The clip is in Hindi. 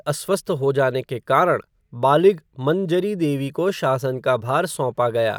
अस्वस्थ हो जाने के कारण, बालिग़, मंजरी देवी को शासन का भार सौंपा गया